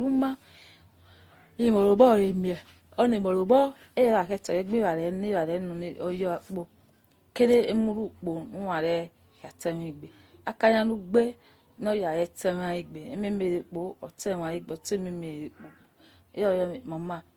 yuma imo rogwo emie eya ghe segbe iyare lere iya reli oya kpo, kere emu rukpo uware yasetegbe, akakha lugbe loya semai gbe ememe rukpo ose ose ememe rekpo mamai